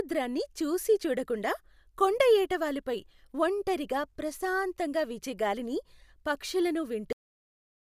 సముద్రాన్ని చూసీచూడకుండా కొండ ఎటావాలుపై ఒంటరిగా ప్రశాంతంగా వీచేగాలిని, పక్షులను వింటూ